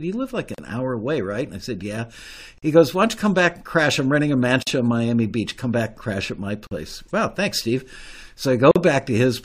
You live like an hour away, right? And I said, Yeah. He goes, Why don't you come back and crash? I'm renting a mansion in Miami Beach. Come back and crash at my place. Wow, thanks, Steve. So I go back to his